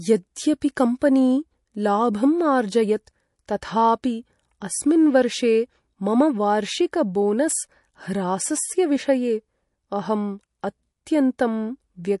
यद्यपि कम्पनी लाभम् आर्जयत् तथापि, अस्मिन् वर्षे मम वार्षिकबोनस् ह्रासस्य विषये अहम् अत्यन्तं